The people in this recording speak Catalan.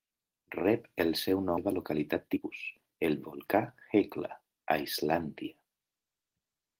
Rep el seu nom seva localitat tipus, el volcà Hekla, a Islàndia.